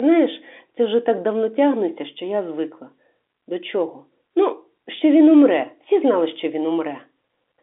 знаєш, це вже так давно тягнеться, що я звикла. До чого? Ну, що він умре, всі знали, що він умре.